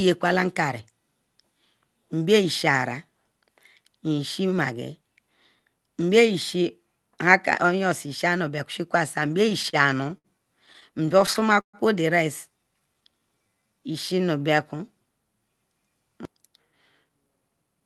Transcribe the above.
yekwata nkari mbayishi aral nyesh imaggi mbia ishi onions ishi anumbia summakwa the rice ishi nu bakun